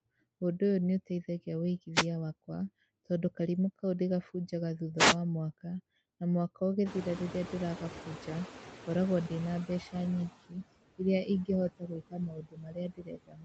Ũndũ ũyũ nĩ ũteithagia wũigithia wakwa, tondũ karĩmũ kau ndĩgabunjaga thutha wa mwaka, na mwaka ũgĩthira rĩrĩa ndĩragabunja, ngoragwo ndĩna mbeca nyingĩ, iria ingĩhota gũĩka maũndũ marĩa ndĩrenda ma